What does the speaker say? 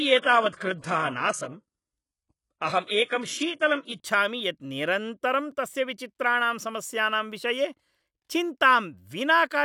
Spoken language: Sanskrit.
एतावत् क्रुद्धः नासम्। अहम् एकं शीतलम् इच्छामि यत् निरन्तरं तस्य विचित्राणां समस्यानां विषये चिन्तां विना